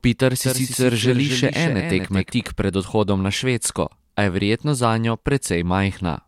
Kopitar si sicer želi še ene tekme tik pred odhodom na Švedsko, a je verjetnost zanjo precej majhna.